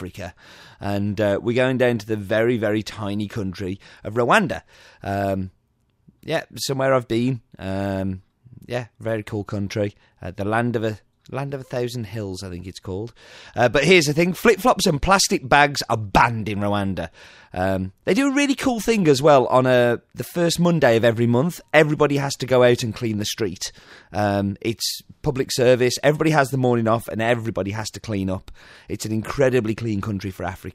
Africa. And uh, we're going down to the very, very tiny country of Rwanda. Um, yeah, somewhere I've been. Um, yeah, very cool country. Uh, the land of a Land of a Thousand Hills, I think it's called. Uh, but here's the thing flip flops and plastic bags are banned in Rwanda. Um, they do a really cool thing as well on a, uh, the first Monday of every month. Everybody has to go out and clean the street. Um, it's public service, everybody has the morning off, and everybody has to clean up. It's an incredibly clean country for Africa.